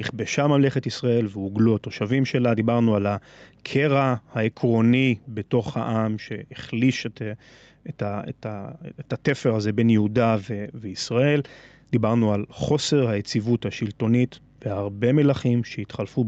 נכבשה ממלכת ישראל והוגלו התושבים שלה. דיברנו על הקרע העקרוני בתוך העם שהחליש את, את, ה, את, ה, את התפר הזה בין יהודה ו, וישראל. דיברנו על חוסר היציבות השלטונית והרבה מלכים שהתחלפו